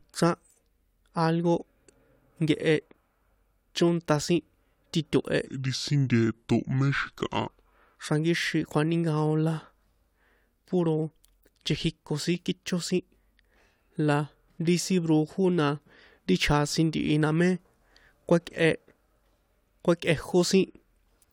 ichrán algo nkehe chónta sin títo̱he̱ ri sin nteṭo mé xi̱kaha xrankíxin kjuanínkaon la puro nchekjiko sin kícho sin la ri sin brujo na ti chjasin ntihi na kuékꞌe kuékꞌejó sin